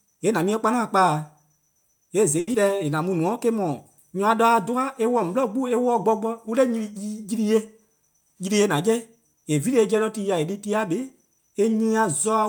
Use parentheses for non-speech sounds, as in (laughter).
:Yee' :an mu-ih 'de :zorn :kpa :e? :yee' :zai' :deh :an mu-a no-' eh 'dhu nyor+-a deh-' 'ye-eh eh 'wluh 'de :on 'bli :gbu, eh 'wluh 'de :gbor bo, (hesitation) on 'da ylee: ylee: :an 'ye-a :eh 'vile eh 'jeh 'de tu ya eh 'di-a tu-a 'buo+ eh nyne-a zon-a